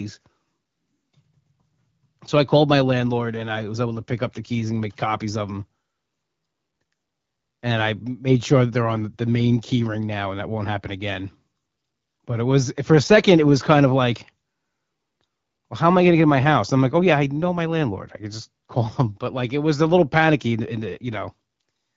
keys. So I called my landlord and I was able to pick up the keys and make copies of them. And I made sure that they're on the main key ring now and that won't happen again. But it was, for a second, it was kind of like, well, how am I going to get my house? I'm like, oh, yeah, I know my landlord. I could just call him. But like, it was a little panicky in the, in the you know.